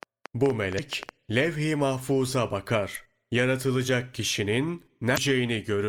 Bu melek levh-i mahfuza bakar. Yaratılacak kişinin nerede öleceğini